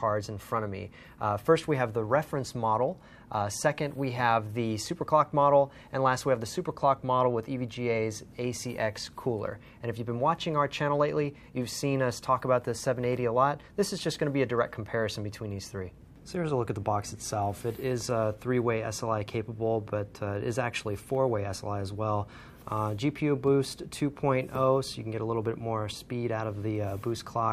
cards in front of me. Uh, first we have the reference model, uh, second we have the superclock model, and last we have the superclock model with EVGA's ACX cooler. And if you've been watching our channel lately, you've seen us talk about the 780 a lot. This is just going to be a direct comparison between these three. So here's a look at the box itself. It is uh, three-way SLI capable, but uh, it is actually four-way SLI as well. Uh, GPU boost 2.0, so you can get a little bit more speed out of the uh, boost clock.